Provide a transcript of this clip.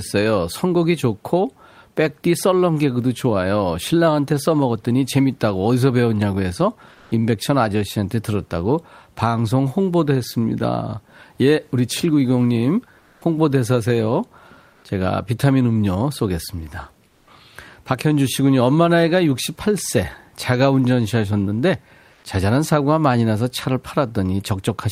됐어요. 선곡이 좋고, 백디 썰렁 개그도 좋아요. 신랑한테 써먹었더니 재밌다고 어디서 배웠냐고 해서 임백천 아저씨한테 들었다고 방송 홍보도 했습니다. 예, 우리 7920님, 홍보대사세요. 제가 비타민 음료 쏘겠습니다. 박현주 씨군요. 엄마 나이가 68세. 자가 운전하셨는데 시 자잘한 사고가 많이 나서 차를 팔았더니 적적하신가